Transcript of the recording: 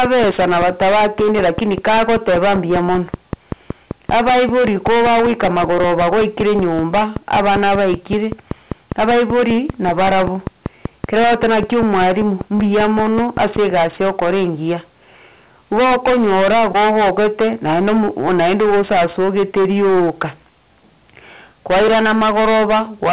besa nabatabaa kende lakini kagoteba mbuya mono abaibori ko bagoika magoroba gwaikire nyomba abana baikire abaibori nabarabwo, kero bagoteba naki omwarimu mbuya mono ase egasi ogokora engiya, igo okonyora gogogete naende mo naende osasogete rioooka. Kwairana magoroba